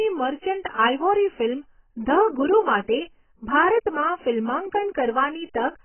merchant Ivory film 'the Guru' માટે ભારતમાં ફિલ્માંકન કરવાની તક